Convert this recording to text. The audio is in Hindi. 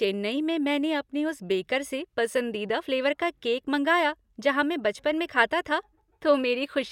चेन्नई में मैंने अपने उस बेकर से पसंदीदा फ्लेवर का केक मंगाया जहाँ मैं बचपन में खाता था तो मेरी खुशी